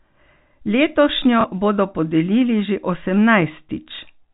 Letošnjo bodo podelili že osemnajstič.